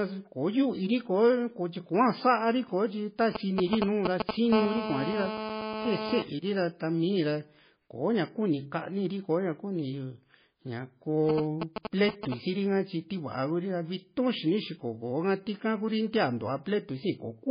kò´o yuui´ri ko tyi koá saa´ri kò´o tyi taa isini ru nùù ra sinu ri kuari ra kee se´e ri ra tami ra koña kuni ka´ni ri ko´ña kuni ña koo pletui si´ri ha tyi ti va´a Kuri ra viitu´n xini xiko koo ha tika Kuri ntiantua pletu si kò´o